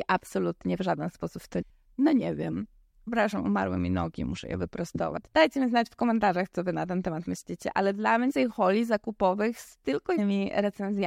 absolutnie w żaden sposób w to No nie wiem. przepraszam, umarły mi nogi, muszę je wyprostować. Dajcie mi znać w komentarzach, co wy na ten temat myślicie, ale dla mnie więcej holi zakupowych z tylko i pozytywnymi recenzjami